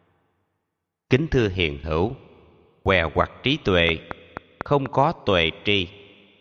kính thưa hiền hữu què hoặc trí tuệ không có tuệ tri